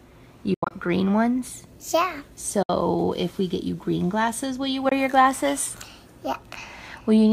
You want green ones? Yeah. So if we get you green glasses, will you wear your glasses? Yep. Well, you